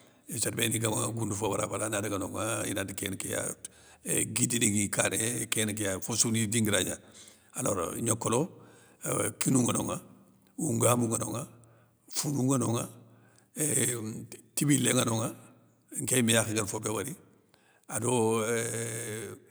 sér béni gama goundou fo wori abada ana daga nonŋa ina ti kéni kéya, é guide dégui kané kéneu kéya, fossouni i dinguira gna, alors niokolo, éuuh kinou ŋa nonŋa ou oungamou ŋanonŋa, founou ŋa nonŋa, éuuh tibilé ŋa nonŋa, nkéyime yakhé nguér fobé wori, ado euuh